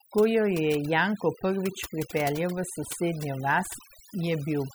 Ko jo je Janko prvič pripeljal v sosednjo vas, je bil